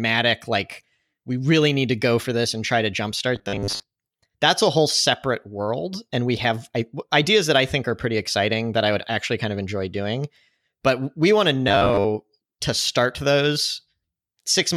dramatic, like we really need to go for this and try to jumpstart things. That's a whole separate world, and we have ideas that I think are pretty exciting that I would actually kind of enjoy doing. But we want to know to start those six